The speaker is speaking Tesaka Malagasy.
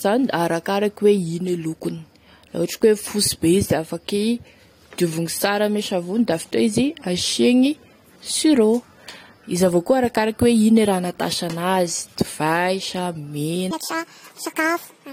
zany da arakaraky hoe ino e lokony, la ohatry ka hoe fosy be izy afaky diovigny sara ame savony da avy teo izy asiagny sûreau, izy avy eo koa arakaraky hoe ino e raha nahatasy an'azy, dovay sa menaky sa sakafo,